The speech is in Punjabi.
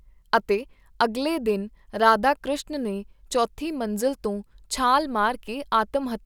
ਅਤੇ ਅਗਲੇ ਦਿਨ ਰਾਧਾਕ੍ਰਿਸ਼ਨ ਨੇ ਚੌਥੀ ਮੰਜ਼ਲ ਤੋਂ ਛਾਲ ਮਾਰ ਕੇ ਆਤਮ-ਹੱਤਿਆ